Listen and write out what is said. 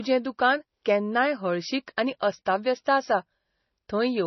तुजें दुकान केन्नाय हळशीक आनी अस्ताव्यस्त आसा, थंय